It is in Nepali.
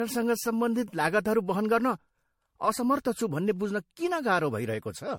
सम्बन्धित लागतहरू वहन गर्न असमर्थ छु भन्ने बुझ्न किन गाह्रो भइरहेको छ?